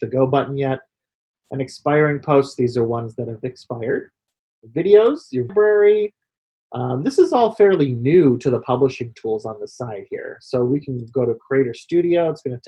the go button yet. And expiring posts, these are ones that have expired. Videos, your library, um, this is all fairly new to the publishing tools on the side here. So we can go to Creator Studio. It's going to